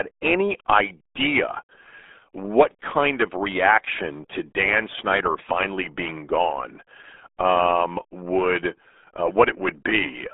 any idea what kind of reaction to Dan Snyder finally being gone um, would uh, what it would be.